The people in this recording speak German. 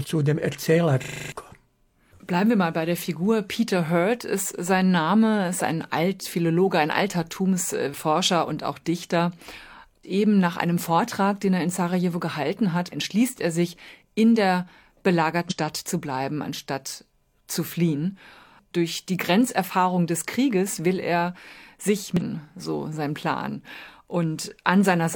zu dem Erzähler Reiko. Bleiben wir mal bei der Figur. Peter Hurt ist sein Name, ist ein Altphilologe, ein Altertumsforscher und auch Dichter. Eben nach einem Vortrag, den er in Sarajevo gehalten hat, entschließt er sich, in der belagerten Stadt zu bleiben, anstatt zu fliehen. Durch die Grenzerfahrung des Krieges will er sich so sein Plan. Und an seiner